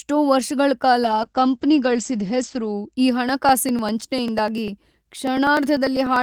ಎಷ್ಟೋ ವರ್ಷಗಳ್‌ ಕಾಲ ಕಂಪನಿ ಗಳ್ಸಿದ್ ಹೆಸ್ರು ಈ ಹಣಕಾಸಿನ್ ವಂಚ್ನೆಯಿಂದಾಗಿ ಕ್ಷಣಾರ್ಧದಲ್ಲಿ